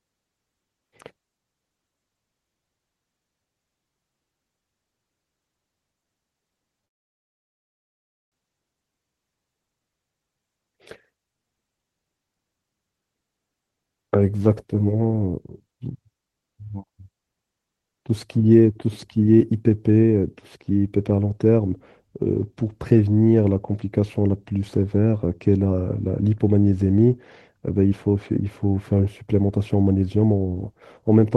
Exactement. euh, tout ce qui est, tout ce qui est IPP, euh, tout ce qui est IPP à long terme, euh, pour prévenir la complication la plus sévère, euh, qui est la, la- l'hypomagnésémie, eh ben, il faut, fa- il faut faire une supplémentation en magnésium en, en même temps